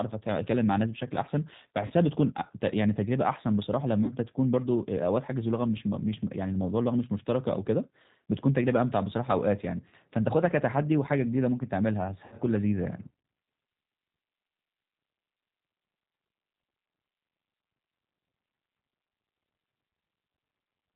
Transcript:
اعرف أت- اتكلم مع ناس بشكل احسن بحسها بتكون أ- ت- يعني تجربه احسن بصراحه لما انت تكون برضو آه، اوقات حاجز لغه مش م- مش م- يعني الموضوع اللغه مش مشتركه او كده بتكون تجربه امتع بصراحه اوقات يعني فانت خدها كتحدي وحاجه جديده ممكن تعملها هتكون لذيذه يعني